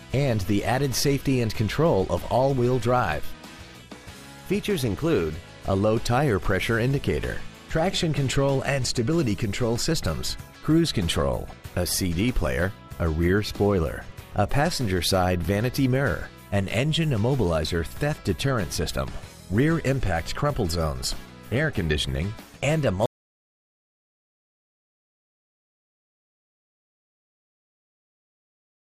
and the added safety and control of all-wheel drive. Features include a low tire pressure indicator, traction control and stability control systems, cruise control, a CD player, a rear spoiler, a passenger side vanity mirror, an engine immobilizer theft deterrent system, rear impact crumple zones, air conditioning, and a contact